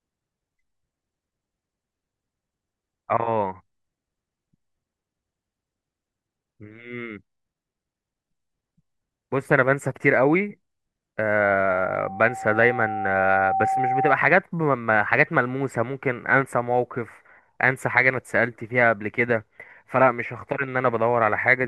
اه مم. بص انا بنسى كتير قوي آه بنسى دايما آه بس مش بتبقى حاجات م- م- حاجات ملموسة ممكن انسى موقف انسى حاجة انا اتسألت فيها قبل كده فلا مش هختار ان انا بدور على حاجة